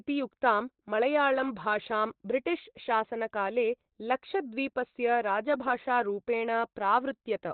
लिपियुक्तां मळयाळम् भाषां ब्रिटिश् शासन काले लक्षद्वीपस्य राजभाषारूपेण प्रावृत्यत।